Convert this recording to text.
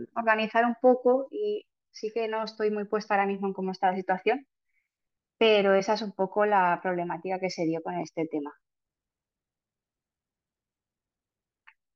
organizar un poco, y sí que no estoy muy puesta ahora mismo en cómo está la situación, pero esa es un poco la problemática que se dio con este tema.